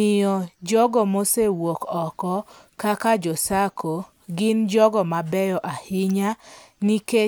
Omiyo jogo mosewuok oko kaka jo SACCO gin jogo mabeyo ahinya nikech